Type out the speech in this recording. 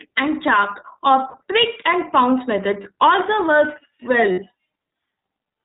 and chalk" or "prick and pounce" methods also work well.